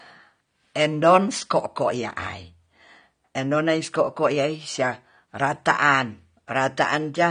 Endon ko'ko ya ai endoi neis ko'ko yei sia rata'an-rata'an ca